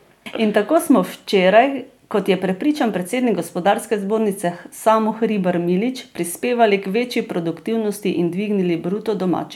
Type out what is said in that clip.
In tako smo včeraj, kot je prepričan predsednik gospodarske zbornice Samo Hribar Milič, prispevali k večji produktivnosti in dvignili bruto domači